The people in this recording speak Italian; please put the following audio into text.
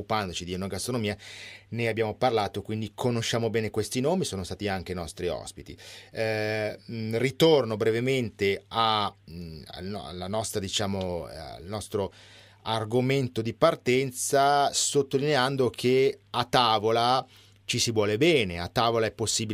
occupandoci di enogastronomia, ne abbiamo parlato, quindi conosciamo bene questi nomi, sono stati anche nostri ospiti. Eh, mm, ritorno brevemente a, mm, alla nostra, diciamo, al nostro argomento di partenza, sottolineando che a tavola ci si vuole bene, a tavola è possibile